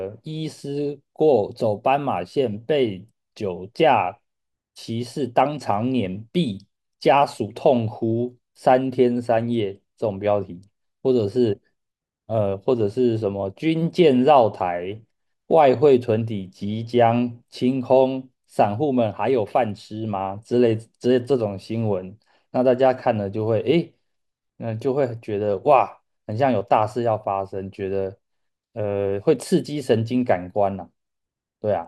医师过走斑马线被酒驾骑士当场碾毙，家属痛哭三天三夜这种标题，或者是呃，或者是什么军舰绕台，外汇存底即将清空，散户们还有饭吃吗？之类之类这种新闻，那大家看了就会诶，嗯、就会觉得哇。很像有大事要发生，觉得呃会刺激神经感官呐、对啊，